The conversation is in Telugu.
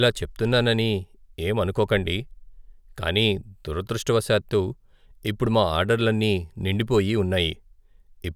ఇలా చెప్తున్నానని ఏం అనుకోకండి, కానీ దురదృష్టవశాత్తు, ఇప్పుడు మా ఆర్డర్లన్నీ నిండిపోయి ఉన్నాయి.